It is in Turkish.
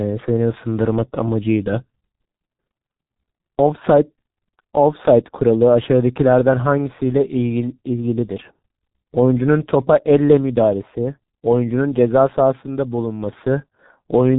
Ee, seni ısındırmak amacıyla. Offside, offside kuralı aşağıdakilerden hangisiyle ilgil- ilgilidir? Oyuncunun topa elle müdahalesi, oyuncunun ceza sahasında bulunması,